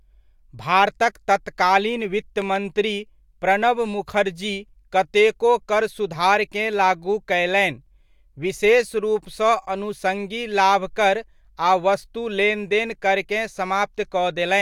भारतक तत्कालीन वित्तमन्त्री प्रणब मुखर्जी कतेको कर सुधारकेँ लागू कयलनि, विशेष रूपसँ अनुषंगी लाभ कर आ वस्तु लेनदेन करकेँ समाप्त कऽ देलनि।